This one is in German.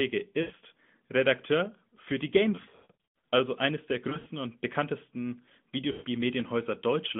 ist Redakteur für die GameStar, also eines der größten und bekanntesten Videospielmedienhäuser Deutschlands